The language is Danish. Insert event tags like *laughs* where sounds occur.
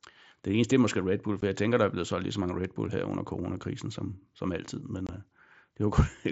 Det eneste det er måske Red Bull, for jeg tænker, der er blevet solgt lige så mange Red Bull her under coronakrisen som, som altid, men øh, det var *laughs* kun,